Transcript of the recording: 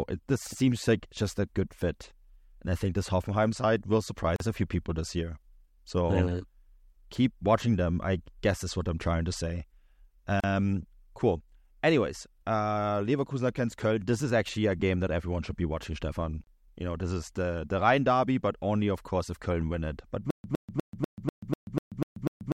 it, this seems like just a good fit. And I think this Hoffenheim side will surprise a few people this year. So keep watching them, I guess is what I'm trying to say. Um, cool. Anyways, uh, Leverkusen against Köln. This is actually a game that everyone should be watching, Stefan. You know, this is the, the Rhein Derby, but only, of course, if Köln win it. But